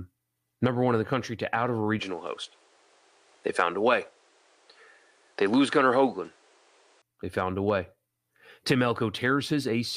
number one in the country to out of a regional host. They found a way. They lose Gunnar Hoglund. They found a way. Tim Elko tears his